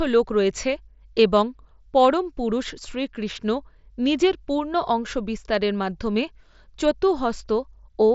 লোক রয়েছে এবং পরম পুরুষ শ্রীকৃষ্ণ নিজের পূর্ণ অংশ বিস্তারের মাধ্যমে চতুঃহস্ত ও